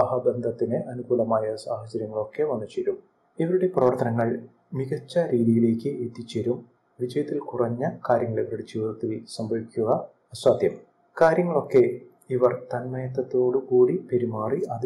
ബന്ധത്തിന് അനുകൂലമായ സാഹചര്യങ്ങളൊക്കെ വന്നു ചേരും ഇവരുടെ പ്രവർത്തനങ്ങൾ മികച്ച രീതിയിലേക്ക് എത്തിച്ചേരും വിജയത്തിൽ കുറഞ്ഞ കാര്യങ്ങൾ ഇവരുടെ ജീവിതത്തിൽ സംഭവിക്കുക അസാധ്യം കാര്യങ്ങളൊക്കെ ഇവർ തന്മയത്വത്തോടു കൂടി പെരുമാറി അത്